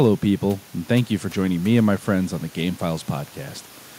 Hello, people, and thank you for joining me and my friends on the Game Files podcast.